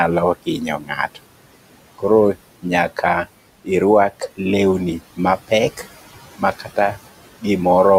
hinyo nga'to, koro nyaka irwak lewni mapek makata gimoro